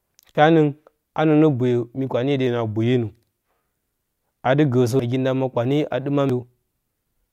fyanəng anə nə bwoyo mi kpanye denə a bwoyenə, adɨ gəsə nagi nda ma kpane aɗɨma